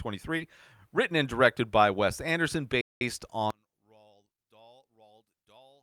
2023, written and directed by Wes Anderson, based on Roald Dahl, Roald Dahl